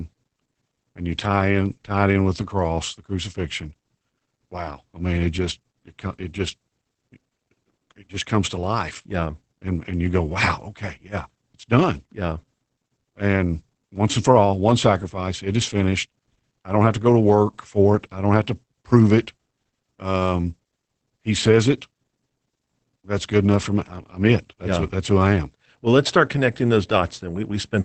and you tie in tie it in with the cross, the crucifixion, wow! I mean, it just it it just it just comes to life. Yeah, and and you go, wow, okay, yeah, it's done. Yeah, and once and for all, one sacrifice, it is finished. I don't have to go to work for it. I don't have to prove it. Um, he says it. That's good enough for me. I'm it. That's, yeah. who, that's who I am. Well, let's start connecting those dots then. We, we spent